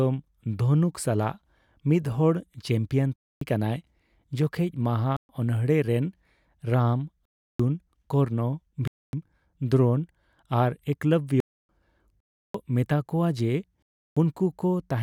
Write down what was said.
ᱫᱷᱚᱱᱩᱠ ᱥᱟᱞᱟᱜ ᱢᱤᱫᱦᱚᱲ ᱪᱟᱢᱯᱤᱭᱟᱱ ᱠᱟᱱᱟᱭ, ᱡᱚᱠᱷᱮᱡ ᱢᱟᱦᱟ ᱚᱱᱚᱲᱦᱮᱸ ᱨᱮᱱ ᱨᱟᱢ, ᱚᱨᱡᱩᱱ, ᱠᱚᱨᱱᱚ, ᱵᱷᱤᱢ, ᱫᱨᱳᱱ ᱟᱨ ᱮᱠᱞᱚᱵᱽᱵᱚ ᱢᱮᱛᱟᱠᱳᱣᱟ ᱠᱚ ᱡᱮ ᱩᱱᱠᱩ ᱠᱚ ᱛᱟᱦᱮᱸ